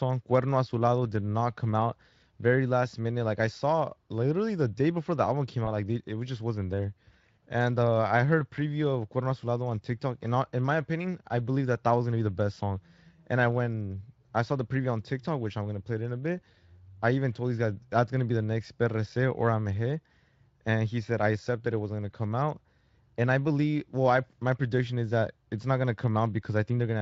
song, Cuerno Azulado, did not come out very last minute. Like I saw literally the day before the album came out, like it just wasn't there. And uh, I heard a preview of Cuerno Azulado on TikTok. And in my opinion, I believe that that was gonna be the best song. And I went, I saw the preview on TikTok, which I'm gonna play it in a bit. I even told these guys that's gonna be the next PRC or AMG, and he said I accepted it wasn't gonna come out. And I believe, well, I my prediction is that it's not gonna come out because I think they're gonna